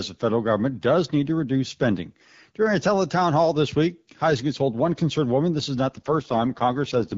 the federal government does need to reduce spending. During a teletown hall this week, Huizenga told one concerned woman this is not the first time Congress has